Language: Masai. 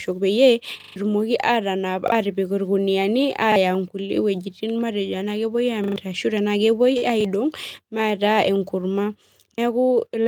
peyie, etumoki atanap atipik irkuniyiani aya nkulie wuejiting matejo anaa kepoi amir ashu tenaa kepoi aidong', maita enkurma. Neeku